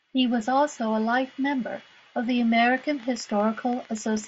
He was also a life member of the American Historical